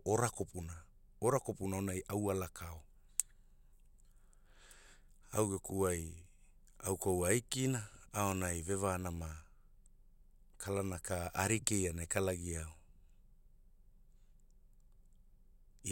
ora kopuna, ora kopuna aonai au a lakao, au geku ai au kwaua aikina, aonai ve vanama, kalana ka ari keiana e kalagiao, ia